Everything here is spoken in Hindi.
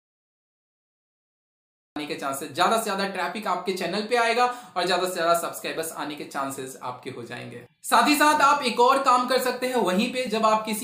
आने के चांसेस ज्यादा से ज्यादा ट्रैफिक आपके चैनल पे आएगा और ज्यादा से ज्यादा सब्सक्राइबर्स आने के चांसेस आपके हो जाएंगे साथ ही साथ आप एक और काम कर सकते हैं वहीं पे जब आप किसी